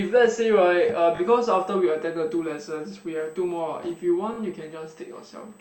let's say right uh because after we attend the two lessons we have two more what if you want you can just take yourself